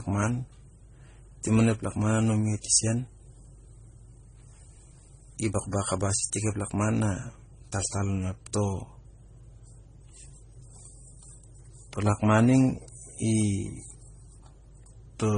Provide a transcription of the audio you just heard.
lakman, oenp lak maa anumeti sen, i bakbak kabas i ning to lakman. To lakman ning i,